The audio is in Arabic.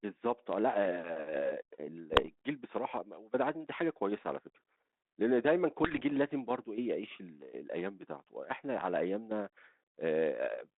بالظبط آه، لا آه، ال- الجيل بصراحه وبعدين عادي دي حاجه كويسه على فكره لان دايما كل جيل لازم برضو ايه يعيش ال- الايام بتاعته احنا على ايامنا آه،